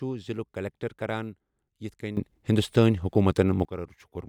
چھُ ضِلُک کلکٹر کران، یتِھ کٮ۪ن ہندوستٲنۍ حکوٗمتن مُقرَر چھُ کوٚرمُت۔